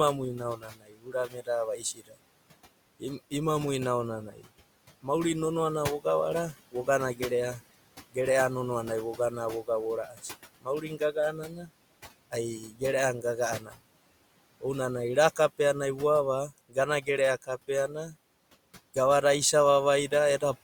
muina aonanai urame da vaisi da ima muina aonanai, maurina nonoanana vo gavaria, vo gana gerea, gerea na nonoana nai vagana marasi maurina gaga’anana, ai gereana gaga ana. Oananai ra’kapenai vuava, gana gerea kapeanai, gavada isa vavai da eda